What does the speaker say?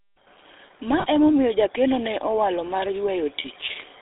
ema omiyo jakeno ne owalo mar weyo tich